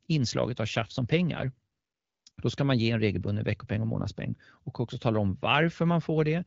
inslaget av tjafs om pengar, då ska man ge en regelbunden veckopeng och månadspeng och också tala om varför man får det